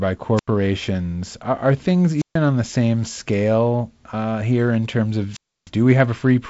by corporations? Are, are things even on the same scale uh, here in terms of do we have a free